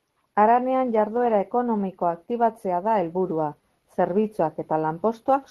Haranean jarduera ekonomikoa aktibatzea da helburua, zerbitzuak eta lanpostuak